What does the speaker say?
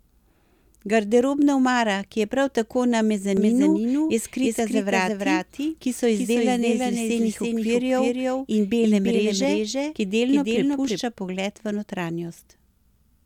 Garderobna omara, ki je prav tako na mezaninu, je skrita za vrati, ki so izdelane iz lesenih okvirjev in bele mreže, ki delno prepušča pogled v notranjost.